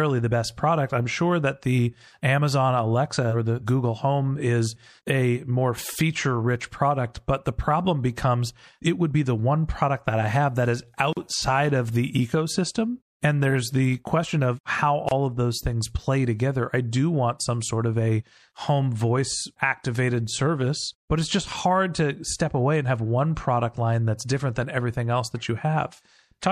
the best product. I'm sure that the Amazon Alexa or the Google Home is a more feature rich product. But the problem becomes it would be the one product that I have that is outside of the ecosystem and there's the question of how all of those things play together. I do want some sort of a home voice activated service, but it's just hard to step away and have one product line that's different than everything else that you have. Talk